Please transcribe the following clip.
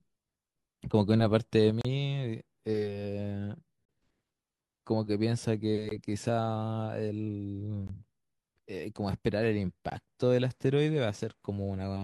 como que una parte de mí, eh, como que piensa que quizá el, eh, como esperar el impacto del asteroide va a ser como una...